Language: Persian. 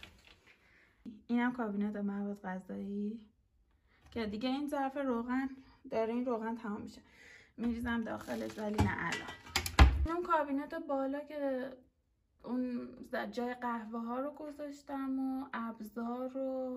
اینم کابینت مواد غذایی که دیگه این ظرف روغن داره این روغن تمام میشه میریزم داخلش ولی نه الان اون کابینت بالا که اون جای قهوه ها رو گذاشتم و ابزار رو